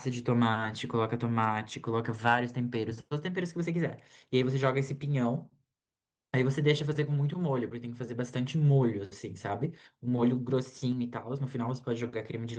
de tomate, coloca tomate, coloca vários temperos, todos os temperos que você quiser. E aí você joga esse pinhão. Aí você deixa fazer com muito molho, porque tem que fazer bastante molho, assim, sabe? Um molho grossinho e tal. No final você pode jogar creme de